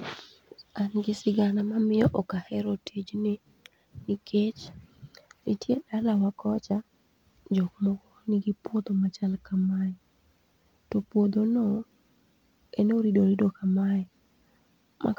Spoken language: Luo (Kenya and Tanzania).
An gi sigana mamiyo ok ahero tijni nikech nitie dalawa kocha jokmoko nigi puodho machal kamae topuodho no en oridoorido kamae ma